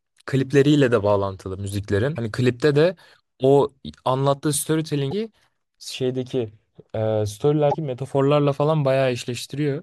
Klipleriyle de bağlantılı müziklerin. Hani klipte de o anlattığı storytelling'i şeydeki e, storylerdeki metaforlarla falan bayağı eşleştiriyor.